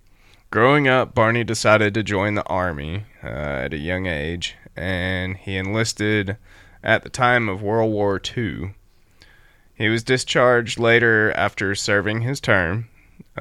growing up, Barney decided to join the Army uh, at a young age, and he enlisted at the time of World War II. He was discharged later after serving his term.